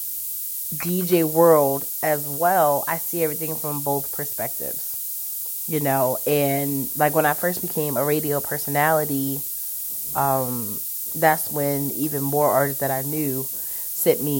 DJ world as well, I see everything from both perspectives, you know. And like when I first became a radio personality, um, that's when even more artists that I knew sent me